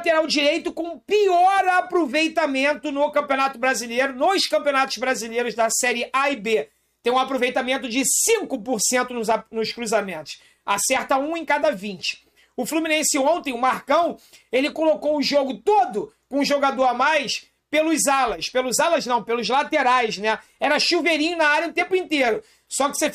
lateral direito com pior aproveitamento no Campeonato Brasileiro, nos campeonatos brasileiros da Série A e B. Tem um aproveitamento de 5% nos, nos cruzamentos. Acerta um em cada 20. O Fluminense ontem, o Marcão, ele colocou o jogo todo com um jogador a mais pelos alas. Pelos alas não, pelos laterais, né? Era chuveirinho na área o tempo inteiro. Só que você